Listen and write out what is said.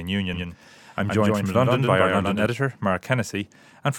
Union. I'm joined from London by our London editor, Mark Hennessy, and